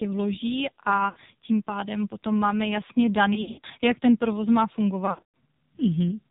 vloží a tím pádem potom máme jasně daný, jak ten provoz má fungovat, Mm-hmm.